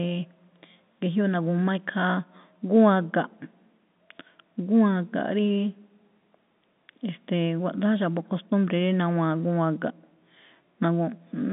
ge̱jyoꞌ na̱gu̱ma ikhaa gúwan ga̱nꞌ, gúwan ga̱nꞌ ríí, e̱ste̱e̱, guaꞌdáá xa̱bo̱ cost bre rí nawa̱a̱n gúwan ga̱nꞌ, na̱gu̱-najno̱ꞌ